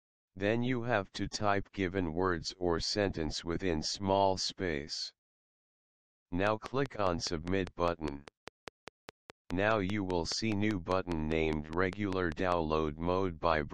Then you have to type given words or sentence within small space. Now click on submit button. Now you will see new button named regular download mode by